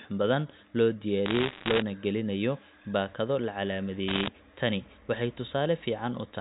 badan loo diyaariyay loona gelinayo baakado la calaamadeeyay. Tani waxay tusaale fiican u